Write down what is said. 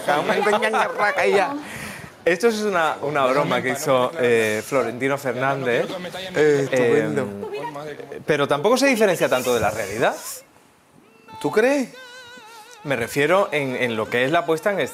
ñangarraca, hija. Esto es una, broma eh, que hizo eh, Florentino Fernández. estupendo. Eh, pero tampoco se diferencia tanto de la realidad. ¿Tú crees? Me refiero en, lo que es la puesta en